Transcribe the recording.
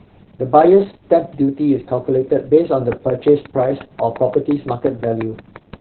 the Buyer's Stamp Duty is calculated based on the purchase price or property's market value